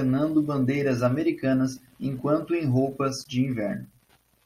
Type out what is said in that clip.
acenando bandeiras americanas enquanto em roupas de inverno.